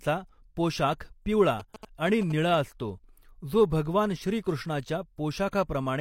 पोशाख पिवळा आणि निळा असतो, जो भगवान श्रीकृष्णाच्या पोशाखाप्रमाणे